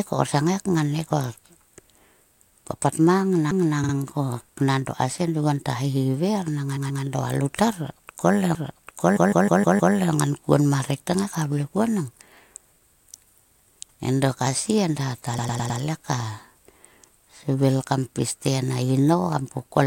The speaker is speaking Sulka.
Ko korsang he kngan he koa papat mang nangko, knan to kasie, endi guon ta hihiver. Nang endo alouter tkol. Enkuon ma rek tngai ka vle kuon nang endo kasie enda, ta le ka svil kam pis te en a inou kam kokol